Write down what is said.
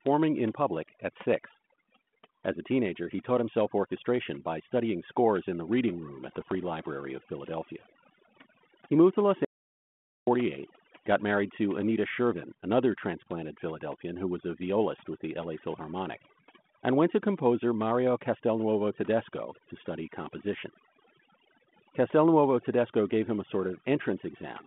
performing in public at six. As a teenager, he taught himself orchestration by studying scores in the reading room at the Free Library of Philadelphia. He moved to Los 1948, got married to Anita Shervin, another transplanted Philadelphian who was a violist with the LA Philharmonic, and went to composer Mario Castelnuovo Tedesco to study composition. Castelnuovo Tedesco gave him a sort of entrance exam,